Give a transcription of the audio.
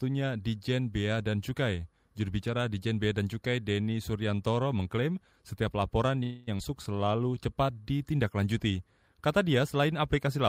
satunya Dijen Bea dan Cukai. Juru bicara Dijen Bea dan Cukai Denny Suryantoro mengklaim setiap laporan yang masuk selalu cepat ditindaklanjuti. Kata dia, selain aplikasi